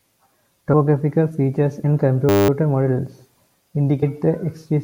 Topographical features and computer models indicate the existence